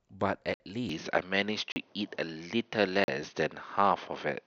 but at least I managed to eat A little less than half of IT